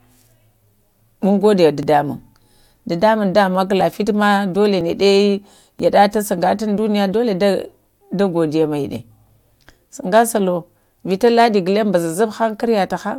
mun goda dada muŋm, dadamuŋ da ma kla fətə ma dolə naɗe yad'ata sagasa duniya da godiya maɗə, sagasalo vita laɗa gulaŋə bazab han karatahaŋ,